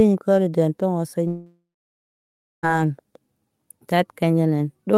kɔri ɟɛn toŋ osɛŋ Taan taɗ kɛnɟɛ nɛn